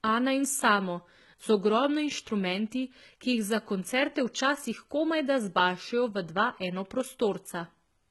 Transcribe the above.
Ana in Samo, z ogromno inštrumenti, ki jih za koncerte včasih komajda zbašejo v dva enoprostorca.